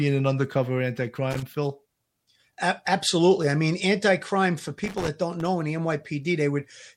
being an undercover anti-crime, Phil. A- absolutely. I mean, anti-crime for people that don't know in the NYPD, they would